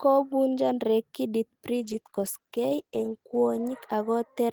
Kobunchan rekidit Bridgit Koskei enh kwonyik akoteer